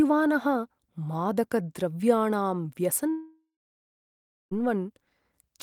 युवानः मादकद्रव्याणां व्यसनमग्नाः श्रुण्वन्